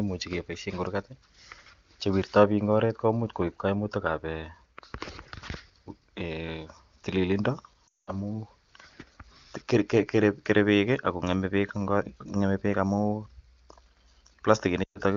makimuch kepaishe eng' kurgat che wirtai piik eng' orwt komuch koip kaimitik ap tililindo amu kere peek ako ng'eme peek amu plastikishechutok